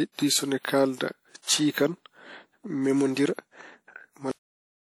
Liɗɗi so ina kaalda ciikan, memondira malla, maasondira.